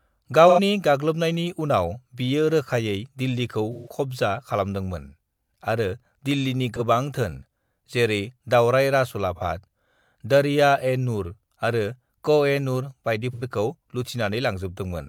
"गावनि गाग्लोबनायनि उनाव बियो रोखायै दिल्लीखौ खबजा खालामदोंमोन आरो दिल्लीनि गोबां धोन, जेरै दावराइ राजउलाफाद, दरिया-ए-नूर आरो कोह-ए-नूर बायदिफोरखौ लुथिनानै लांजोबदोंमोन।"